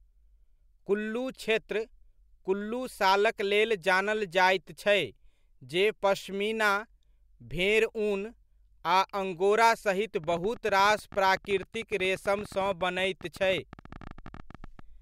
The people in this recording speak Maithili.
कुल्लू क्षेत्र, कुल्लू शालक लेल जानल जाइत छै, जे पश्मीना, भेड़ ऊन, आ अंगोरा सहित बहुत रास प्राकृतिक रेसमसँ बनैत छै।